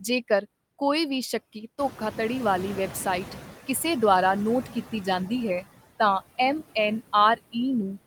ਜੇਕਰ ਕੋਈ ਵੀ ਸ਼ੱਕੀ ਧੋਖਾਧੜੀ ਵਾਲੀ ਵੈੱਬਸਾਈਟ ਕਿਸੇ ਦੁਆਰਾ ਨੋਟ ਕੀਤੀ ਜਾਂਦੀ ਹੈ, ਤਾਂ ਐੱਮਐੱਨਆਰਈ ਨੂੰ